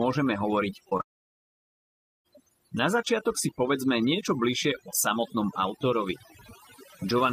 môžeme hovoriť o Na začiatok si povedzme niečo bližšie o samotnom autorovi – Giovanni